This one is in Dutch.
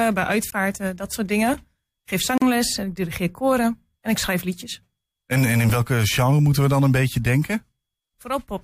bij uitvaarten, dat soort dingen. Ik geef zangles en ik dirigeer koren en ik schrijf liedjes. En, en in welke genre moeten we dan een beetje denken? Vooral